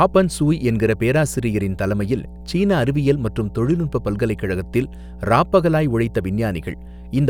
ஸ்டாபன் ஸூய் என்கிற பேராசிரியரின் தலைமையில் சீன அறிவியல் மற்றும் தொழில்நுட்பப் பல்கலைக்கழகத்தில் ராப் பகலாய் உழைத்த விஞ்ஞானிகள் இந்த